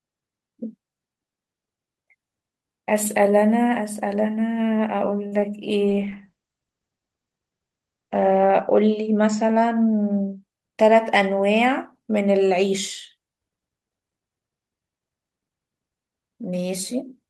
اسال انا اسال انا اقول لك ايه آه، قولي مثلا ثلاث أنواع من العيش ماشي